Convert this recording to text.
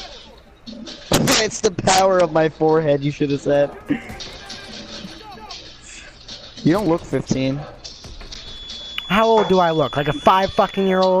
it's the power of my forehead, you should have said. You don't look 15. How old do I look? Like a five fucking year old?